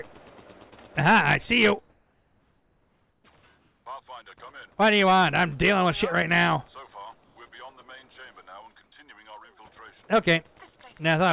Aha, I see you. Pathfinder, come in. What do you want? I'm dealing with shit right now. So far, we're beyond the main chamber now and continuing our infiltration. Okay. No, I thought it